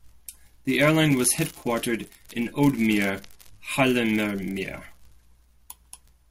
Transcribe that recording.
The airline was headquartered in Oude Meer, Haarlemmermeer.